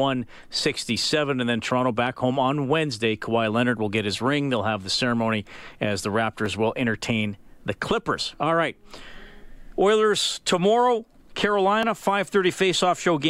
67, and then Toronto back home on Wednesday. Kawhi Leonard will get his ring. They'll have the ceremony as the Raptors will entertain the Clippers. All right. Oilers tomorrow. Carolina 5:30 face-off show game